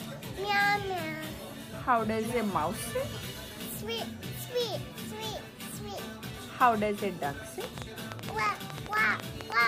Meow meow. How does a mouse say? Sweet, sweet, sweet, sweet. How does a duck say? Quack, quack, quack.